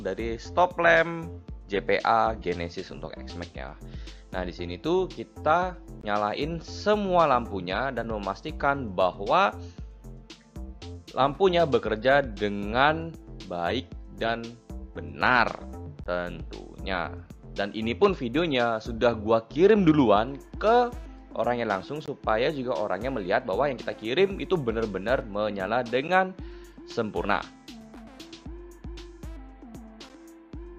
dari stop lamp JPA Genesis untuk x ya. Nah, di sini tuh kita nyalain semua lampunya dan memastikan bahwa lampunya bekerja dengan baik dan benar tentunya. Dan ini pun videonya sudah gua kirim duluan ke orangnya langsung supaya juga orangnya melihat bahwa yang kita kirim itu benar-benar menyala dengan sempurna.